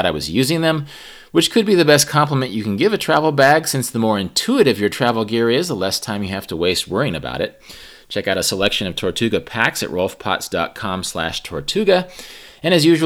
I was using them, which could be the best compliment you can give a travel bag since the more intuitive your travel gear is, the less time you have to waste worrying about it. Check out a selection of Tortuga packs at rolfpotts.com slash Tortuga. And as usual,